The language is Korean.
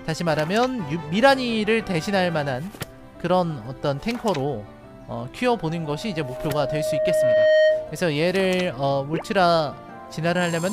다시 말하면 유, 미라니를 대신할 만한 그런 어떤 탱커로 어, 키워보는 것이 이제 목표가 될 수 있겠습니다 그래서 얘를 어, 울트라 진화를 하려면은